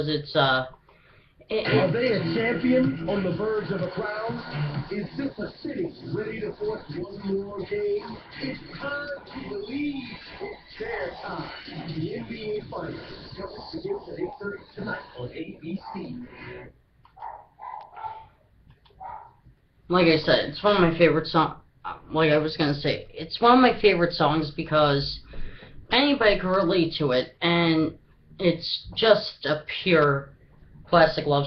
it's uh Are they a champion on the verge of a crown? Is Simple City ready to force one more game? It's time to believe it's their time. The NBA Finals comes to you at 8.30 tonight on ABC. Like I said, it's one of my favorite songs like I was gonna say, it's one of my favorite songs because anybody can relate to it, and it's just a pure classic love